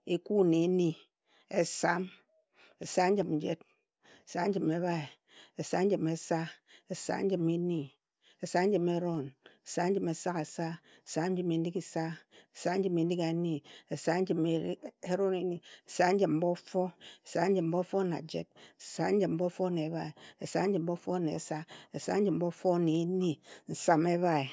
eku na eni, esam, esam njim jit, esam njim ebhae, esam njim esa, esam njim eni, esam njim eron, esam njim esagasa, esam njim enigisa, esam njim enigani, esam njim eri, eroneni, esan njim bofo, esam njim bofo na jit, esam njim bofo na ebhae, esam njim bofo na esa, esam njim bofo na eni, nsam ebhae,